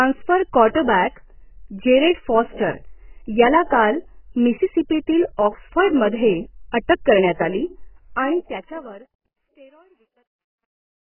transfer quarterback Jared Foster याला काल मिसिसिपीतील ऑक्सफर्डमध्ये अटक करण्यात आली आणि त्याच्यावर स्टेराॅईड विकत असल्याचा